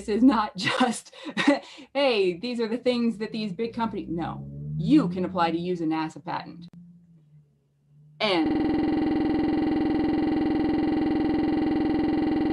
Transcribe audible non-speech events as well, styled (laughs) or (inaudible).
is not (laughs) just, hey, these are the things that these big companies, no, you can apply to use a NASA patent. And